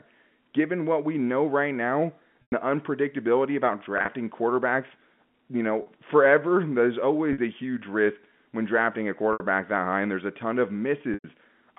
Given what we know right now and the unpredictability about drafting quarterbacks, you know, forever, there's always a huge risk when drafting a quarterback that high and there's a ton of misses